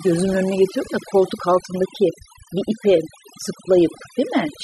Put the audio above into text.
gözümün önüne getiriyorum da koltuk altındaki bir ipe zıplayıp değil mi